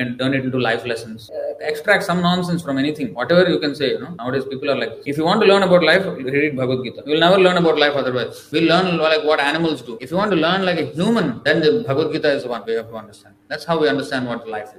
can turn it into life lessons. Uh, extract some nonsense from anything. Whatever you can say, you know. Nowadays, people are like, this. if you want to learn about life, read Bhagavad Gita. You will never learn about life otherwise. We'll learn like what animals do. If you want to learn like a human, then the Bhagavad Gita is the one we have to understand. That's how we understand what life